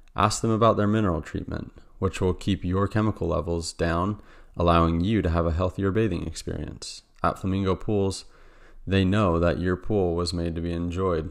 Ask them about their mineral treatment, which will keep your chemical levels down allowing you to have a healthier bathing experience. At Flamingo Pools, they know that your pool was made to be enjoyed,